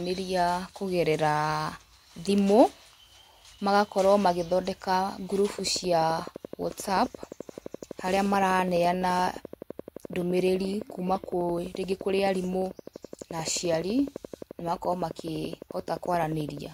kũgerera thimũ, magakorwo magĩthondeka ngurubu cia WhatsApp, harĩa maraneana ndũmĩrĩri kuma rĩngĩ kũrĩ arimũ na aciari na magakorwo makĩhota kwaranĩria.